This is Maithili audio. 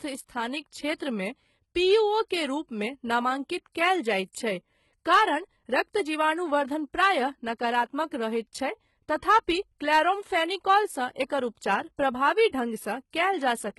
स्थानिक क्षेत्रमे पी.यू.ओ. के रूपमे नामांकित कयल जाइत छै, कारण रक्त जीवाणुवर्द्धन प्रायः नकारात्मक रहैत छै तथापि क्लोरामफेनिकोलसँ एकर उपचार प्रभावी ढंगसँ कयल जा